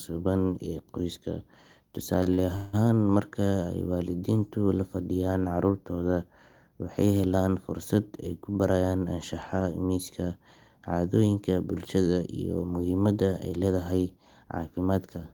suuban ee qoyska. Tusaale ahaan, marka ay waalidiintu la fadhiyaan carruurtooda, waxay helaan fursad ay ku barayaan anshaxa miiska, caadooyinka bulshada, iyo muhiimadda ay leedahay caafimaadka.